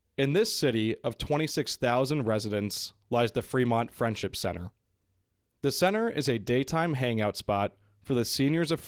In this city of 26,000 residents lies the Fremont Friendship Center. The center is a daytime hangout spot for the seniors of